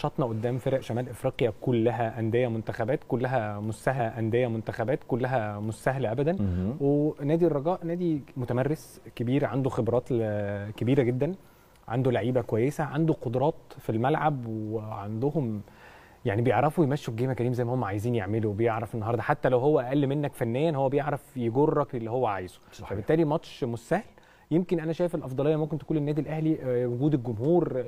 ماتشاتنا قدام فرق شمال افريقيا كلها انديه منتخبات كلها مش سهله ابدا ونادي الرجاء نادي متمرس كبير عنده خبرات آه، كبيره جدا عنده لعيبه كويسه عنده قدرات في الملعب وعندهم يعني بيعرفوا يمشوا الجيم يا كريم زي ما هم عايزين يعملوا بيعرف النهارده حتى لو هو اقل منك فنيا هو بيعرف يجرك اللي هو عايزه صحيح. فبالتالي ماتش مش سهل يمكن انا شايف الافضليه ممكن تكون للنادي الاهلي آه، وجود الجمهور